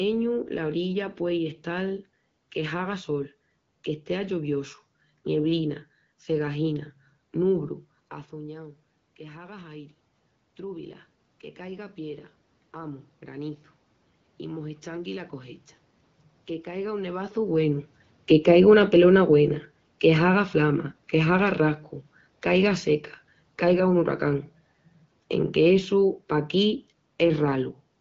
estremeñu la orilla puei estal… que haga sol, que estea lloviosu, nieblina, cegajina, nubru, açuñau, que haga airi, trúbilas, que caiga piera, amus, granizu, i mos eschangi la cogecha, que caiga un nevazu güenu, que caiga una pelona güena, que haga flama, que haga rascu, qu'aiga seca, qu'aiga un huracán... enque essu paquí es ralu,...